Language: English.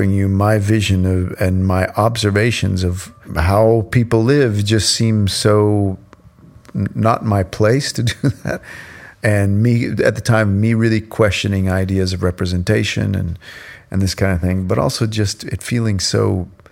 you my vision of, and my observations of how people live just seems so not my place to do that. And me at the time, me really questioning ideas of representation and and this kind of thing, but also just it feeling so